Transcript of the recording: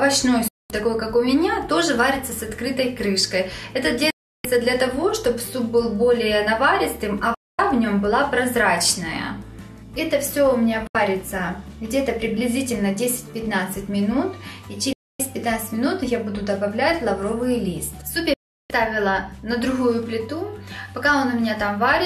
овощной такой как у меня, тоже варится с открытой крышкой. Это делается для того, чтобы суп был более наваристым, а вода в нем была прозрачная. Это все у меня варится где-то приблизительно 10-15 минут. И через 10-15 минут я буду добавлять лавровый лист. Суп я переставила на другую плиту. Пока он у меня там